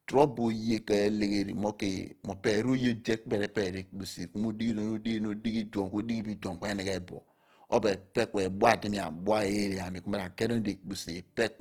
torobo oye ka alegheri mo opeer oye odi epeer ekpisi. mo udighi iduon r'iduon ku enighe bo. epe ku edua di mi r'awa odua eele aami oghi ahnon ekpisi di